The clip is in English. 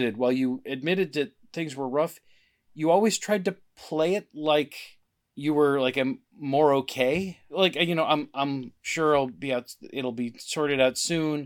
while you admitted that things were rough, you always tried to play it like you were like I'm more okay. Like you know, I'm I'm sure I'll be out. It'll be sorted out soon.